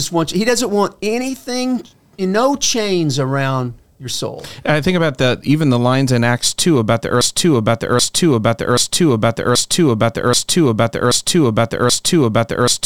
wants. He doesn't want anything no chains around your soul. And I think about that even the lines in Acts 2 about the early